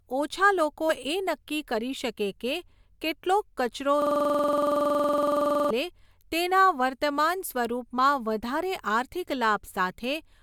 ઓછા લોકો એ નક્કી કરી શકે કે કેટલોક કચરો બદલે તેના વર્તમાન સ્વપમાં વધારે આર્થિક લાભ સાથે